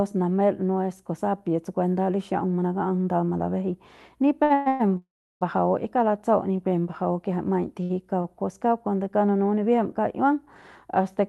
dios namel no es kusap ya tsukue nda lixa'aung manakang nda malabejei ni pep mbajau y kauk latsau ni pep mbajau kiajai maiñ tiji kauk pus kauk cuando kauk nunu nibijim kauk iuang hasta